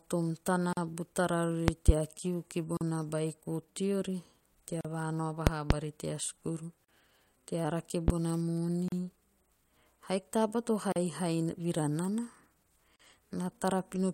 tom tana butara rori tea kiu kibona baiko teori. tea vanao vahaa bari tea skuru. ttea rake bona moni. haiki ta aba to haihai vira nana. na tara